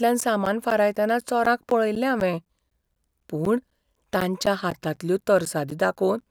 सामान फारायतना चोरांक पळयिल्लें हांवें, पूण तांच्या हातांतल्यो तरसादी दाखोवन